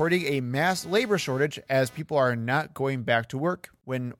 a mass labor shortage as people are not going back to work when